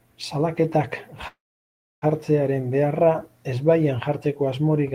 Salaketak jartzearen beharra ezbaian jartzeko asmorik